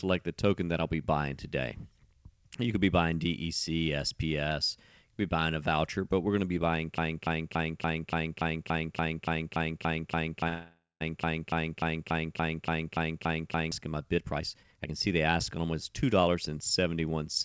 select the token that I'll be buying today. You could be buying DEC, SPS, you could be buying a voucher, but we're going to be buying ask and my bid price I can see the ask on them was two dollars and seventy one